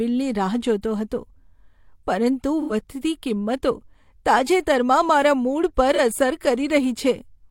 બિલની રાહ જોતો હતો, પરંતુ વધતી કિંમતો તાજેતરમાં મારા મૂડ પર અસર કરી રહી છે.